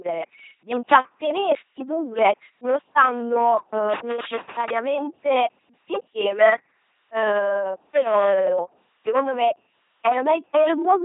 di intrattenersi pure, non stando necessariamente tutti insieme, però secondo me era meglio, era nu poc